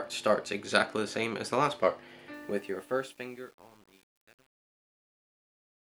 starts exactly the same as the last part, with your first finger on the 7th on the G,